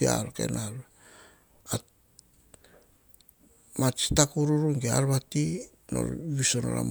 ar ar kain ar ma tsi kain ta kuru ge, tsi kain ar vati nor viviso nor a